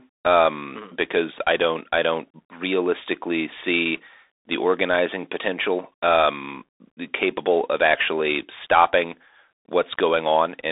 um, mm-hmm. because I don't, I don't realistically see the organizing potential um, capable of actually stopping what's going on in